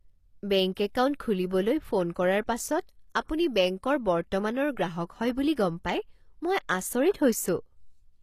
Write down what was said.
Bank account খুলিবলৈ phone কৰাৰ পাছত আপুনি বেংকৰ বৰ্তমানৰ গ্ৰাহক হয় বুলি গম পাই মই আচৰিত হৈছোঁ!